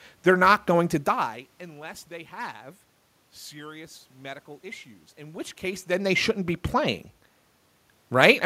they're not going to die unless they have serious medical issues. In which case, then they shouldn't be playing, right? I